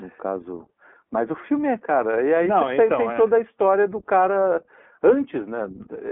no caso. Mas o filme é, cara. E aí não, então, tem, tem é. toda a história do cara antes, né?